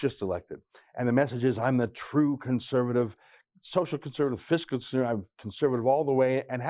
just elected. And the message is I'm the true conservative social conservative, fiscal conservative, conservative all the way. And